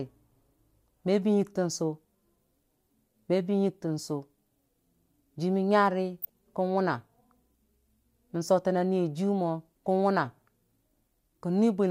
mebon hing tənsʊ me bən hingtən sʊ jii mənyarə kən wʊna mən soləna niiyajiiyʊ mo kən wʊna kən nyi